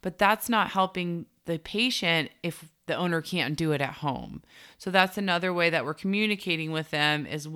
but that's not helping the patient if the owner can't do it at home. So that's another way that we're communicating with them is